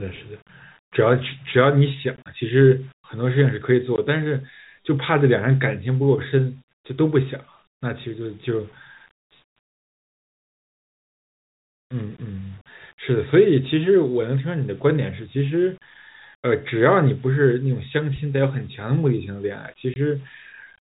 的，是的，只要只要你想，其实很多事情是可以做，但是就怕这两人感情不够深，就都不想，那其实就就嗯嗯是的，所以其实我能听出你的观点是，其实呃，只要你不是那种相亲带有很强的目的性的恋爱，其实